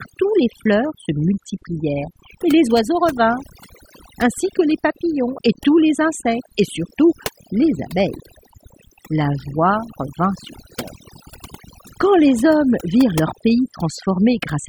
partout les fleurs se multiplièrent, et les oiseaux revinrent, ainsi que les papillons, et tous les insectes, et surtout les abeilles. La joie revint sur terre. Quand les hommes virent leur pays transformé grâce